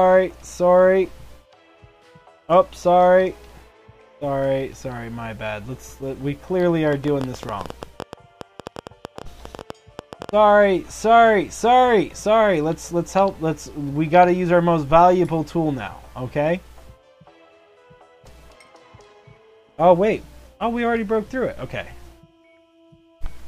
sorry, sorry. Oh, sorry. Sorry, sorry, my bad. Let's, let, we clearly are doing this wrong. Sorry, sorry, sorry, sorry. Let's, let's help, let's, we gotta use our most valuable tool now, okay? Oh, wait. Oh, we already broke through it. Okay.